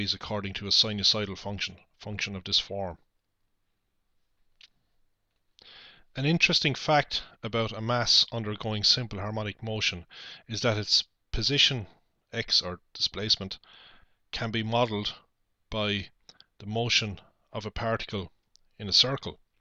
according to a sinusoidal function, function of this form. An interesting fact about a mass undergoing simple harmonic motion is that its position x or displacement can be modeled by the motion of a particle in a circle.